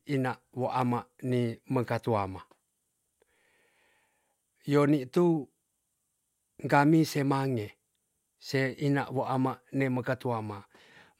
ina wo ama ni meka tuama yo nitu ung kami semange se ina wo ama ne meka tuama